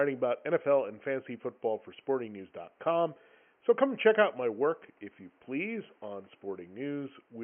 writing about NFL and fantasy football for sportingnews.com. So come check out my work, if you please, on Sporting News.